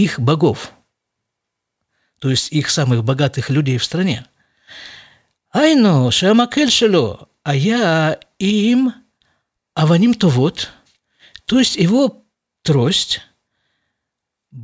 богов – то есть их самых богатых людей в стране. Айну, шамакельшело, а я им, а ваним то вот. То есть его трость